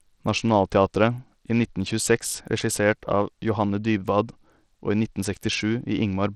Nationaltheatret, i 1926 regissert av Johanne Dybwad og i 1967 i Ingmar